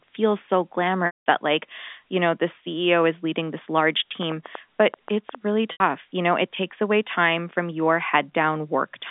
feels so glamorous that, like, you know, the CEO is leading this large team. But it's really tough. You know, it takes away time from your head down work